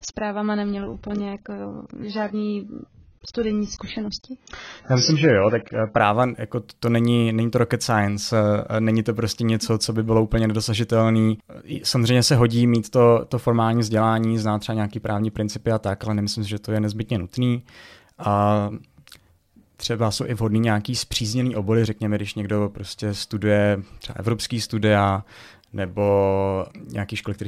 s právama neměl úplně jako žádný studijní zkušenosti? Já myslím, že jo, tak eh, práva, jako to, to není, není to rocket science, eh, eh, není to prostě něco, co by bylo úplně nedosažitelné. Samozřejmě se hodí mít to, to formální vzdělání, znát třeba nějaký právní principy a tak, ale nemyslím si, že to je nezbytně nutný. A třeba jsou i vhodný nějaký zpřízněný obory, řekněme, když někdo prostě studuje třeba evropský studia nebo nějaký školy, které